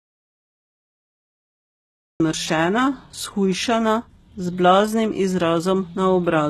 razmršena, shujšana, z blaznim izrazom na obrazu.